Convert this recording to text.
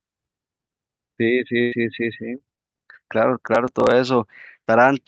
sí, sí, sí, sí, sí, claro, claro, todo eso. Tarántula,